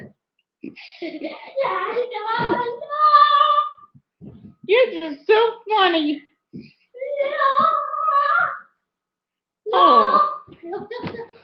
You're just so funny. Oh. oh.